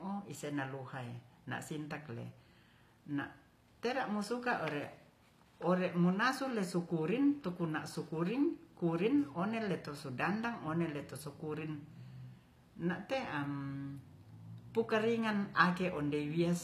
o ise naluhai na sintak le na tera musuka ore ore munasu lesu kuri tuna sukurin kurin one leto su dandang oneleto sukurin na te a puka ringan ake ondewies